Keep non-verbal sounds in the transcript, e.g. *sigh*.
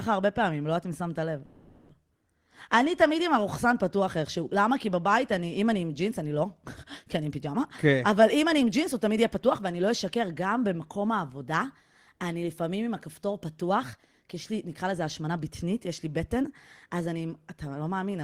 הרבה פעמים, לא יודעת אם שמת לב. אני תמיד עם הרוחסן פתוח איכשהו. למה? כי בבית, אני, אם אני עם ג'ינס, אני לא, *laughs* כי אני עם פיג'מה, okay. כן. אבל אם אני עם ג'ינס, הוא תמיד יהיה פתוח, ואני לא אשקר, גם במקום העבודה, אני לפעמים עם הכפתור פתוח, כי יש לי, נקרא לזה השמנה בטנית, יש לי בטן, אז אני, אתה לא מאמין,